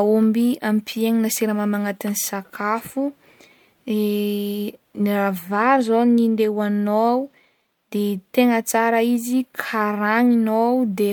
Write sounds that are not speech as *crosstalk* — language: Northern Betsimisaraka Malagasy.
mahomby ampihegnana siramamy agnatin'ny sakafo *hesitation* raha vary zao ny 'ndeha hohaninao de tegna tsara izy karagninao de